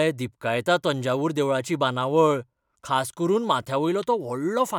दिपकायता तंजावूर देवळाची बांदावळ, खास करून माथ्यावयलो तो व्हडलो